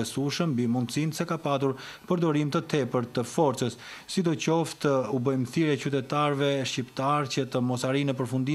besueshëm mbi mundësinë se ka patur përdorim të tepërt të forcës. Sidoqoftë u bëjmë thirrje qytetarëve shqiptar që të mos arri në përfundime,